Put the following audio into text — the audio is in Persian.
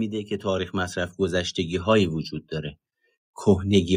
میده که تاریخ مصرف گذشتگی هایی وجود داره کهنگی